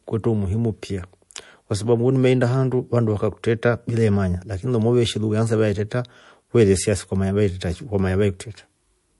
kwetre umuhimu pia, kwasababu ume enda handu vandu vakakutretra bila imanya lakini lemwa uveeshi lugha nsa vaetretra uvelesia si kwamaana we manya ve tretra chi, ukamanya ve ktretra.